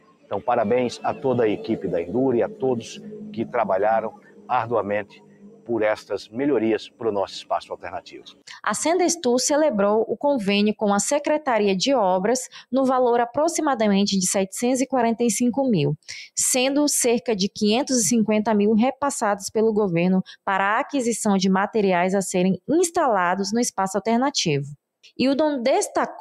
Então, parabéns a toda a equipe da Enduro e a todos que trabalharam arduamente por estas melhorias para o nosso espaço alternativo. A Sendestu celebrou o convênio com a Secretaria de Obras no valor aproximadamente de 745 mil, sendo cerca de 550 mil repassados pelo governo para a aquisição de materiais a serem instalados no espaço alternativo. E o Hildon destacou